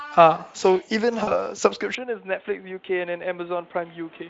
!huh! so even her subscription is Netflix U_K and then Amazon Prime U_K